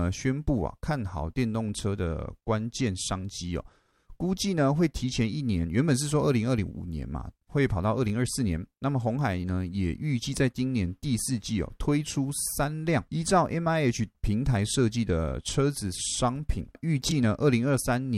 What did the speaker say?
宣布啊，看好电动车的关键商机哦。估计呢会提前一年，原本是说二零二零五年嘛，会跑到二零二四年。那么红海呢也预计在今年第四季哦推出三辆依照 M I H 平台设计的车子商品。预计呢二零二三